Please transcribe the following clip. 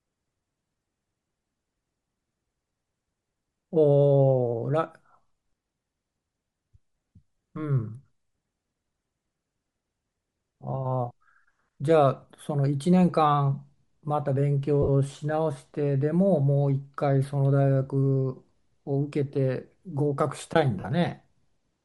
おー、ら、うん。ああ、じゃあ、その1年間、また勉強し直してでも、もう一回その大学を受けて合格したいんだね。